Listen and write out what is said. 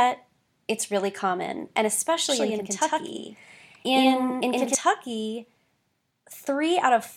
yet, it's really common, and especially in Kentucky. In, in Kentucky, three out of